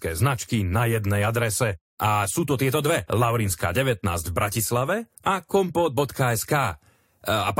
značky na jednej adrese. A sú to tieto dve, Laurinská 19 v Bratislave a kompot.sk. E, a